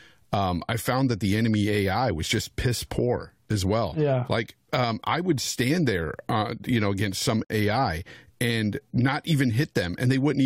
um, I found that the enemy AI was just piss poor as well. Yeah. Like um, I would stand there, uh, you know, against some AI and not even hit them, and they wouldn't